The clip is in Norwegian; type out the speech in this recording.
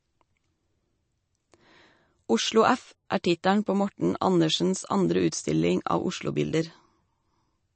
«Oslo F.» er tittelen på Morten Andersens andre utstilling av Oslo-bilder.